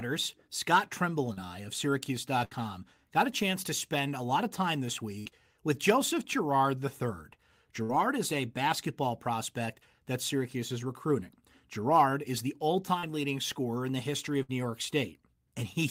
Waters, Scott Trimble, and I of Syracuse.com got a chance to spend a lot of time this week with Joseph Girard III. Girard is a basketball prospect that Syracuse is recruiting. Girard is the all time leading scorer in the history of New York State, and he